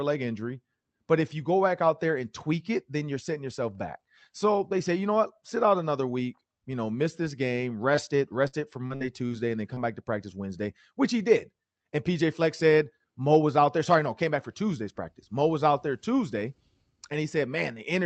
leg injury. But if you go back out there and tweak it, then you're setting yourself back. So they say, you know what, sit out another week, you know, miss this game, rest it, rest it for Monday, Tuesday, and then come back to practice Wednesday, which he did. And PJ Fleck said Mo was out there. Sorry, no, came back for Tuesday's practice. Mo was out there Tuesday, and he said, man, the